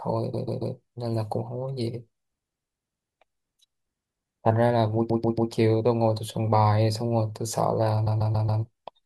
thôi nên là cũng không có gì Thành ra là buổi chiều tôi ngồi tôi soạn bài xong rồi tôi sợ là